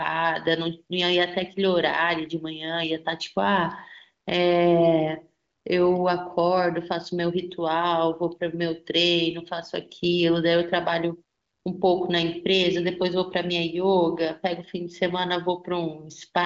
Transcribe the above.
não, não ia até aquele horário de manhã, ia estar tipo, ah, é, eu acordo, faço meu ritual, vou para o meu treino, faço aquilo, daí eu trabalho um pouco na empresa, depois vou para minha yoga, pego o fim de semana, vou para um